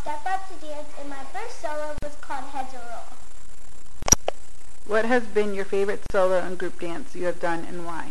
Step Up to Dance and my first solo was called Heads or Roll. What has been your favorite solo and group dance you have done and why?